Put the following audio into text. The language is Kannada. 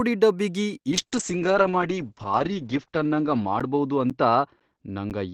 ಡಬ್ಬಿಗಿ ಇಷ್ಟ್ ಸಿಂಗಾರ ಮಾಡಿ ಭಾರಿ ಗಿಫ್ಟ್ ಅನ್ನಂಗ ಮಾಡ್ಬೌದು ಅಂತ ನಂಗ